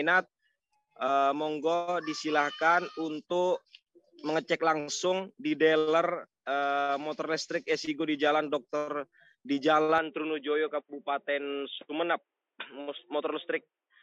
uh, monggo disilahkan untuk mengecek langsung di dealer uh, motor listrik Esigo di Jalan Dokter di Jalan Trunojoyo Kabupaten Sumeneb. Motor listrik